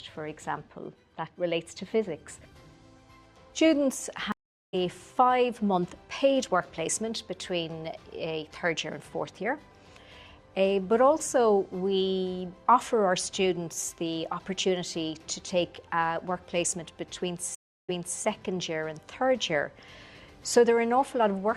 for example, that relates to physics. Students have a five-month paid work placement between a third year and fourth year. Uh, but also we offer our students the opportunity to take a uh, work placement between second year and third year. So there are an awful lot of